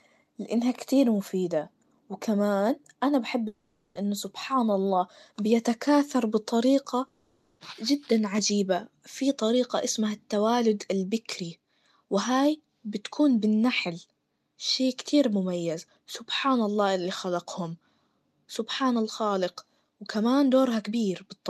لإنها كتير مفيدة, وكمان أنا بحب لأنه سبحان الله, بيتكاثر بطريقة جداً عجيبة, في طريقة اسمها التوالد البكري, وهاي بتكون بالنحل, شي كتير مميز, سبحان الله, اللي خلقهم, سبحان الخالق, وكمان دورها كبير